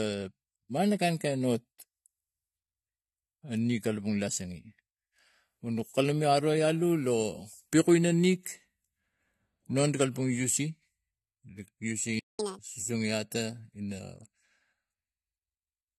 mana kain hot arik kalapang lasenge wonok kalume aroi alu lo pekui la nik non gi kalapang use nik use ina sosunge atar ina